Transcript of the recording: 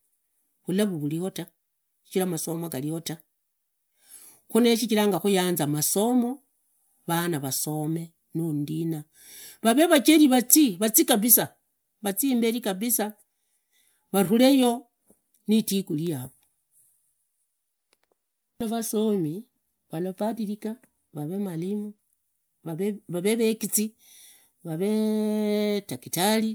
vulavu vulio ta shichira masomo ta. Khune shichiranga khuyanza masomo, vana vasome nundina vavee vacheri vazii, vazii kabisa, vazii imburi kabisa varureyo niidigirii yaro, vana nivasomi valabadilika vavee valimu vavee vegizi vavee dakitari,